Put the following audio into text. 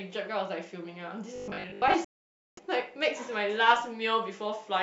the jap girl was like fuming ah this is my why is like Macs is my last meal before flying